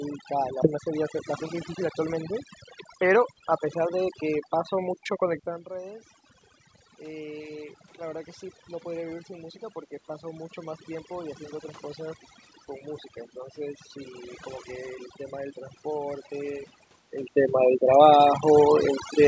música. La me hace vía- bastante difícil actualmente, pero a pesar de que paso mucho conectado en redes. Eh, la verdad que sí, no podría vivir sin música porque paso mucho más tiempo y haciendo otras cosas con música. Entonces, sí, como que el tema del transporte, el tema del trabajo, el